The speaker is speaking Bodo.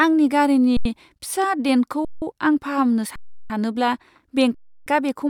आंनि गारिनि फिसा डेन्टखौ आं फाहामनो सानोब्ला बेंकआ बेखौ